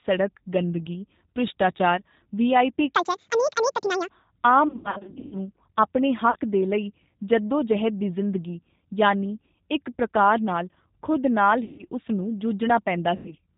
ਸੜਕ, ਗੰਦਗੀ, ਭ੍ਰਿਸ਼ਟਾਚਾਰ, ਵੀਆਈਪੀ ਕਲਚਰ, ਅਨੇਕ ਅਨੇਕ ਕਠਿਨਾਈਆਂ, ਆਮ ਮਾਨਵੀ ਨੂੰ ਆਪਣੇ ਹੱਕ ਦੇ ਲਈ ਜੱਦੋਜਹਿਦ ਦੀ ਜ਼ਿੰਦਗੀ, ਯਾਨੀ ਇੱਕ ਪ੍ਰਕਾਰ ਨਾਲ ਖੁਦ ਨਾਲ ਉਸ ਨੂੰ ਜੂਝਣਾ ਪੈਂਦਾ